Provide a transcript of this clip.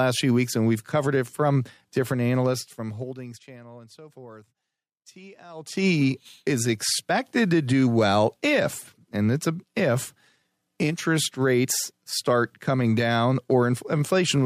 last few weeks, and we've covered it from different analysts, from Holdings Channel, and so forth. TLT is expected to do well if, and it's a if, interest rates start coming down or inf- inflation